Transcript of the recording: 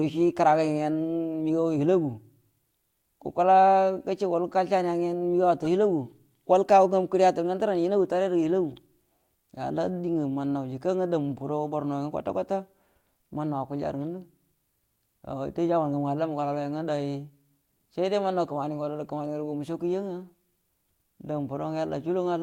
ngərə cuie kəraga yu gyen məgəaw halaguə, gukula gace gol caniya gyen məgəaw atau helagu gol kagu ngagu kirie atau gyen yunagu taredu gərə hilagu, ga halla dinngu mamau yuo damu fudo borno yuo kwata kwata mannau akwə, gawute jaban ngamu ngə halla mukulaau yuo saide wannanu kəmani ngodo gərə kəmani aru gamm sauki yangwə damun muru yall ngwə jauri